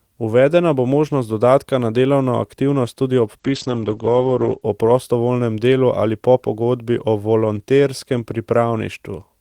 Uvedena bo možnost dodatka na delovno aktivnost tudi ob pisnem dogovoru o prostovoljnem delu ali pa pogodbi o volonterskem pripravništvu.